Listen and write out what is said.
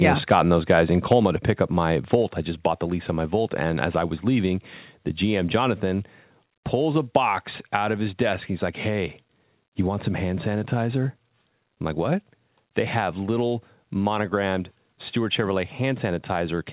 Yeah. Scott and those guys in Colma to pick up my Volt. I just bought the lease on my Volt, and as I was leaving, the GM Jonathan pulls a box out of his desk. He's like, "Hey, you want some hand sanitizer?" I'm like, "What?" They have little monogrammed Stewart Chevrolet hand sanitizer